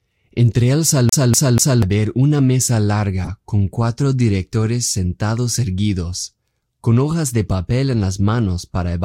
Entré al salón ver una mesa larga con cuatro directores sentados erguidos, con hojas de papel en las manos para